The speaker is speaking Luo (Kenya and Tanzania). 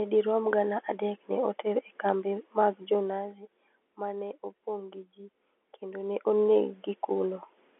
dirom gana adek ne oter e kembe mag Jo-Nazi ma ne opong' gi ji, kendo ne oneggi kuno.